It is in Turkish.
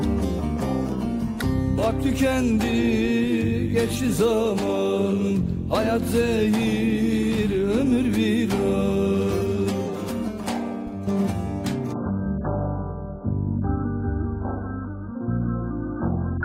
Bak tükendi Geçti zaman hayat zehir ömür viran Müzik